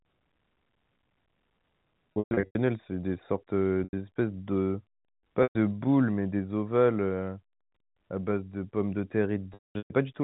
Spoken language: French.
Ouais, la quenelle, c'est des sortes, euh, des espèces de, pas de boules, mais des ovales euh, à base de pommes de terre et d'œufs. Je sais pas du tout